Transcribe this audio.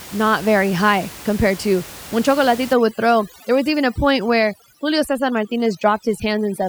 not very high compared to when Chocolatito would throw. There was even a point where Julio Cesar Martinez dropped his hands and said,